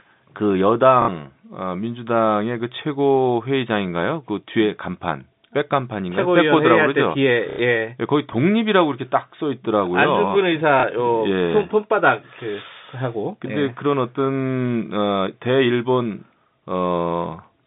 그 여당 어, 민주당의 그 최고 회의장인가요? 그 뒤에 간판 백간판인가 백보드라고 그러죠. 뒤에 예. 예. 거의 독립이라고 이렇게 딱 써 있더라고요. 안중근 의사 요 예. 손바닥 그 하고. 근데 예. 그런 어떤 어, 대일본 어